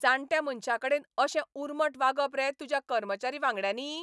जाण्ट्या मनशाकडेन अशें उर्मट वागप रे तुज्या कर्मचारी वांगड्यांनी?